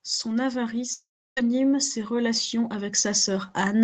Son avarice envenime ses relations avec sa sœur Anne